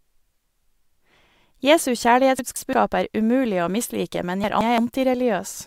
Jesu kjærlighetsbudskap er umulig å mislike, men jeg er antireligiøs.